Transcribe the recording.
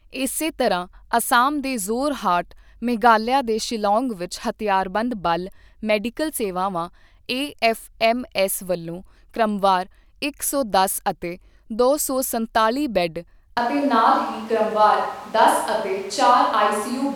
ਇਸੇ ਤਰ੍ਹਾਂ ਅਸਾਮ ਦੇ ਜ਼ੋਰ ਹਾਰਟ ਮੇਘਾਲਯਾ ਦੇ ਸ਼ਿਲੌਂਗ ਵਿੱਚ ਹਥਿਆਰਬੰਦ ਬਲ ਮੈਡੀਕਲ ਸੇਵਾਵਾਂ ਏਐੱਫਐੱਮਐੱਸ ਵੱਲੋਂ ਕ੍ਰਮਵਾਰ ਇੱਕ ਸੌ ਦਸ ਅਤੇ ਦੋ ਸੌ ਸੰਤਾਲੀ ਬੈੱਡ ਅਤੇ ਨਾਲ ਹੀ ਕ੍ਰਮਵਾਰ ਦਸ ਅਤੇ ਚਾਰ ਆਈਸੀਯੂ